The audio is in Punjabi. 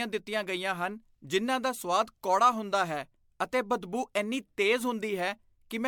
ਦਿੱਤੀਆਂ ਗਈਆਂ ਹਨ ਜਿਨ੍ਹਾਂ ਦਾ ਸੁਆਦ ਕੌੜਾ ਹੁੰਦਾ ਹੈ ਅਤੇ ਬਦਬੂ ਇੰਨੀ ਤੇਜ਼ ਹੁੰਦੀ ਹੈ ਕਿ ਮੈਂ